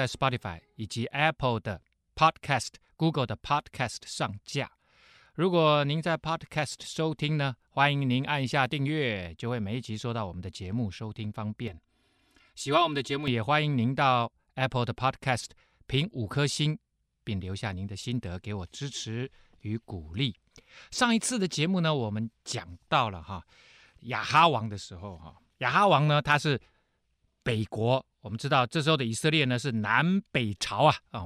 在 Spotify 以及 Apple 的 Podcast、Google 的 Podcast 上架。如果您在 Podcast 收听呢，欢迎您按下订阅，就会每一集收到我们的节目，收听方便。喜欢我们的节目，也欢迎您到 Apple 的 Podcast 评五颗星，并留下您的心得，给我支持与鼓励。上一次的节目呢，我们讲到了哈雅哈王的时候哈，雅哈王呢，他是北国。我们知道，这时候的以色列呢是南北朝啊啊，